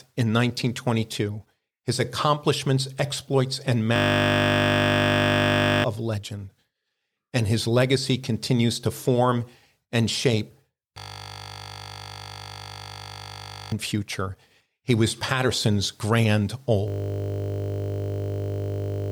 in 1922, his accomplishments, exploits, and of legend. And his legacy continues to form and shape and future. He was Paterson's grand old